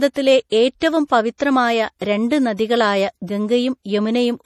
ഏറ്റവും പവിത്രമായ രണ്ട് നദികളായ ഗംഗയും യമുനയും